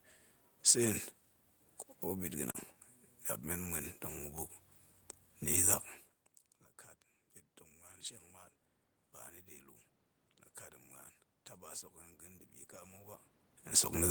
sen, ko bit ga̱ nang jap men muen tong ga̱ buk ma̱ de zak, la̱ kat pet hen muan nshang maar bani deluu la kat muan taba sok hen ga̱ nda̱bi muk ba, hen zak hensok ni